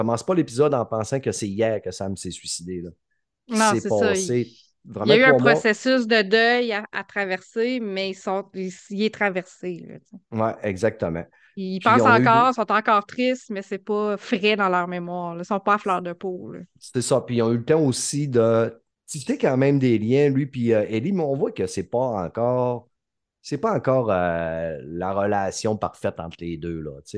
commence pas l'épisode en pensant que c'est hier que Sam s'est suicidé. Non, c'est il... il y a eu un processus de deuil à, traverser, mais il, il est traversé. Oui, exactement. Ils pensent encore, sont encore tristes, mais c'est pas frais dans leur mémoire. Là. Ils sont pas à fleur de peau. C'est ça. Puis ils ont eu le temps aussi de citer quand même des liens, lui puis euh, Ellie, mais on voit que c'est pas encore c'est pas encore euh, la relation parfaite entre les deux. Là,